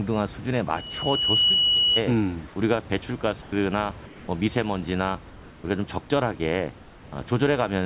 동등한 수준에 맞춰줬을 때 음. 우리가 배출가스나 뭐 미세먼지나 우리가 좀 적절하게 어, 조절해 가면서